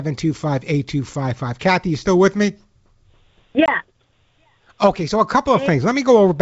877-725-8255. Kathy, you still with me? Yeah. Okay, so a couple of things. Let me go over